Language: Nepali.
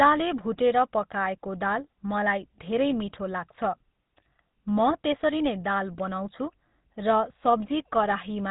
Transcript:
मजाले भुटेर पकाएको दाल मलाई धेरै मिठो लाग्छ। म त्यसरी नै दाल बनाउँछु र सब्जी कराहीमा